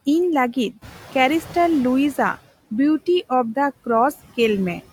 ᱤᱧ ᱞᱟᱹᱜᱤᱫ Crystal Lewis ᱟᱜ ᱵᱤᱩᱴᱤ ᱚᱵ ᱫᱟ ᱠᱨᱥ ᱠᱮᱞᱢᱮ᱾